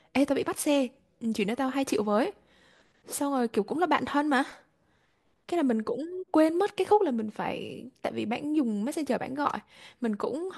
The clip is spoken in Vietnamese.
ê tao bị bắt xe ừ, chuyển cho tao hai triệu với xong rồi kiểu cũng là bạn thân mà cái là mình cũng quên mất cái khúc là mình phải tại vì bạn dùng messenger bạn gọi mình cũng